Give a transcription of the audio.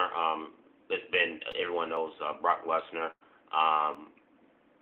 Um, it's been everyone knows uh, Brock Lesnar um,